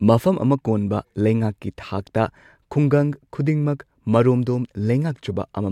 ꯃꯐꯝ ꯑꯃ ꯀꯣꯟꯕ ꯂꯩꯉꯥꯛꯀꯤ ꯊꯥꯛꯇ ꯈꯨꯡꯒꯪ ꯈꯨꯗꯤꯡꯃꯛ ꯃꯔꯣꯝꯗꯣꯝ ꯂꯩꯉꯥꯛꯆꯕ